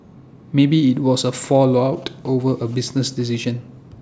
maybe IT was A fallout over A business decision